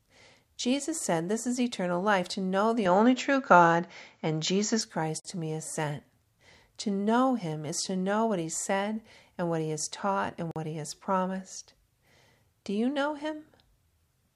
Jesus said, This is eternal life, to know the only true God and Jesus Christ, whom he has sent. To know him is to know what he said and what he has taught and what he has promised. Do you know Him?